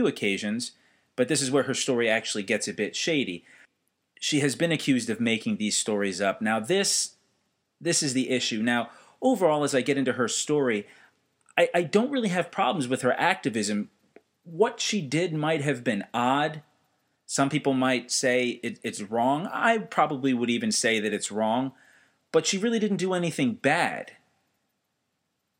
occasions, but this is where her story actually gets a bit shady. She has been accused of making these stories up. Now this this is the issue. Now overall, as I get into her story, I, I don't really have problems with her activism. What she did might have been odd. Some people might say it, it's wrong. I probably would even say that it's wrong, but she really didn't do anything bad.